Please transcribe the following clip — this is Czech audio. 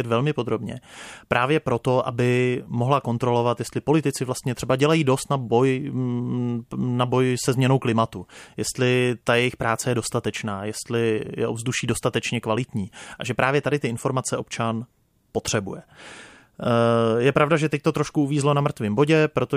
velmi podrobně. Právě proto, aby mohla kontrolovat, jestli politici vlastně třeba dělají dost na boj, mm, na boj se změnou klimatu, jestli ta jejich práce je dostatečná, jestli je ovzduší dostatečně kvalitní a že právě tady ty informace občan potřebuje. Eh, je pravda, že teď to trošku uvízlo na mrtvém bodě, protože